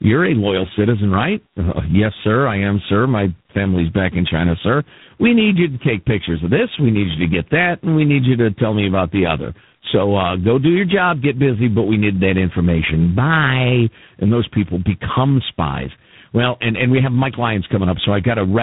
you're a loyal citizen, right? Uh, yes, sir, I am, sir. My family's back in China, sir. We need you to take pictures of this. We need you to get that. And we need you to tell me about the other. So uh, go do your job, get busy, but we need that information. Bye. And those people become spies. Well, and, and we have Mike Lyons coming up, so I got to wrap